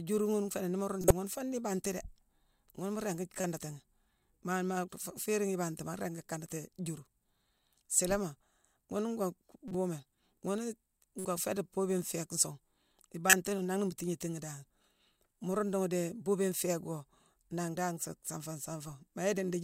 juur ghune nfééni nii mu ruundu ghi ghune foo dii ibanti dé. ghune mu ringi kandati ghi. Maa- maa ngoo féérine ibantima, maa ringi ka kandati juuru. Siiliima, ghune ngoo buumé. Ghune ngoo féé dii boobiyone nféécke nsuung. Ibanti, nangh na mu tiignéétine ghi dan. Mu ruundu ghi dii boobiyone nfééck woo, nangh dan nféé sanfane sanfane. Maa yick ndiithii